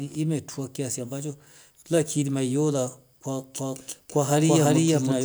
imetua ambacho tulikilima kwa hali ya matu